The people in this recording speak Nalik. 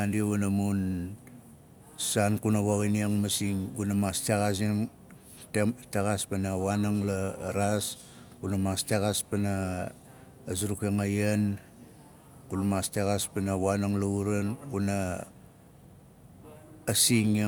naandi wana mun saan kuna woinang masing guna maas texaazing texaas pana a waanang laraas guna maas texaas pana a zurukang a ian guna maas texaas pana waanang lauran kuna singing